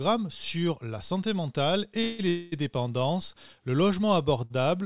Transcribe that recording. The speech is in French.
programme sur la santé mentale et les dépendances, le logement abordable,